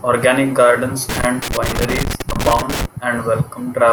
Organic gardens and vineries abound and welcome